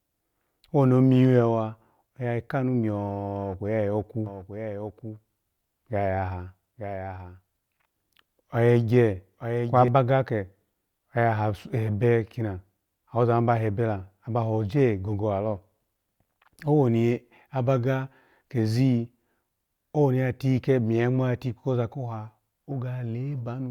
owoni omiyo ya alh, oya kanu miyo, kweyi ya yi ku, ya yoha, egye kwu abuga ke, oya ha su hebe kina, aheoza mani ba hebe kina aba hoje gogo lalo, awoni abaga kizi wo emeye ya ngma atiyi hoza koha oga le ban